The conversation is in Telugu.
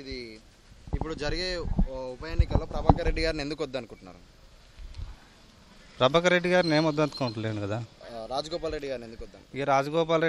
ఇది ఇప్పుడు జరిగే ఉప ఎన్నికల్లో ప్రభాకర్ రెడ్డి గారిని ఎందుకు వద్దనుకుంటున్నారు ప్రభాకర్ రెడ్డి గారిని ఏమొద్దనుకుంటలేను కదా రాజగోపాల్ రెడ్డి గారిని ఎందుకు వద్దాం ఇక రాజగోపాల్